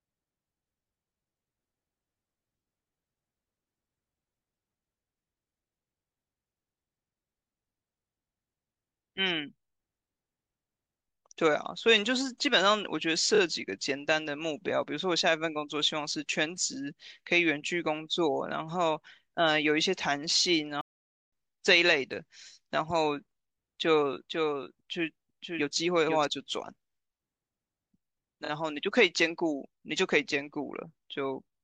嗯，对啊，所以你就是基本上，我觉得设几个简单的目标，比如说我下一份工作希望是全职，可以远距工作，然后呃有一些弹性，然这一类的，然后就就有机会的话就转。然后你就可以兼顾，你就可以兼顾了，就